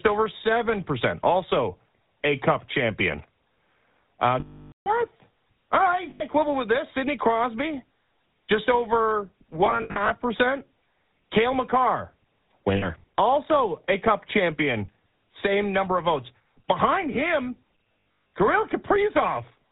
over 7%, also a cup champion. Uh, fourth, all right, you can't quibble with this. Sidney Crosby, just over 1.5%. Cale Makar, winner, also a cup champion, same number of votes. Behind him, Kirill Kaprizov